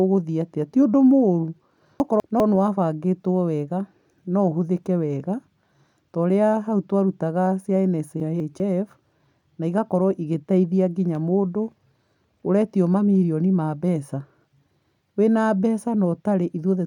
ũgũthiĩ atĩa, ti ũndũ moru no korwo nĩ wabangĩtwo wega, no ũhũthĩke wega, ta ũrĩa hau twarutaga cia NSHIF na igakorwo igĩteithia nginya mũndũ ũretio mamirioni ma mbeca, wĩna mbeca na ũtarĩ, ithuothe